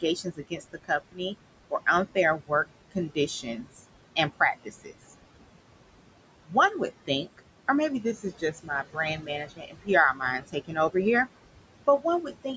allegations against the company for unfair work conditions and practices. One would think, or maybe this is just my brand management and PR mind taking over here, but one would think